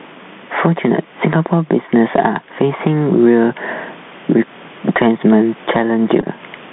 fortunate Singapore businesses are facing real challenger